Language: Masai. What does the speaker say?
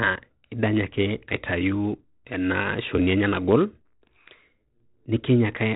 idany ake aitayu ena shoni enye nagol, nikiny ake